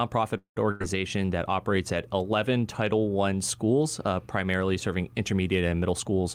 nonprofit organization that operates at 11 Title I schools, uh, primarily serving intermediate and middle schools